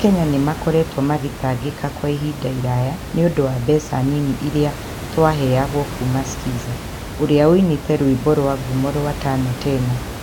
Kenya nĩ makoretwo magĩtangĩka kwa ihinda iraya nĩ ũndũ wa mbeca nini iria twaheagwo kuma skiza),ũria wũiniite rwimbo rwĩ ngumo rwa tano tena